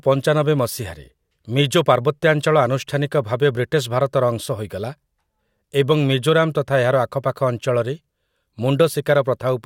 ପଞ୍ଚାନବେ ମସିହାରେ ମିଜୋ ପାର୍ବତ୍ୟାଞ୍ଚଳ ଆନୁଷ୍ଠାନିକ ଭାବେ ବ୍ରିଟିଶ ଭାରତର ଅଂଶ ହୋଇଗଲା, ଏବଂ ମିଜୋରାମ ତଥା ଏହାର ଆଖପାଖ ଅଞ୍ଚଳରେ ମୁଣ୍ଡ ଶିକାର ପ୍ରଥା